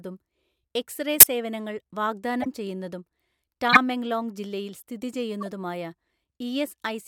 X ray സേവനങ്ങൾ വാഗ്ദാനം ചെയ്യുന്നതും ടാമെങ്ലോങ് ജില്ലയിൽ സ്ഥിതി ചെയ്യുന്നതുമായ ഇഎസ്ഐസി